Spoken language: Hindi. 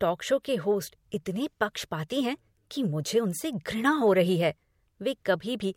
टॉक शो के हॉस्ट इतने पक्षपाती हैं कि मुझे उनसे घृणा हो रही है। वे कभी भी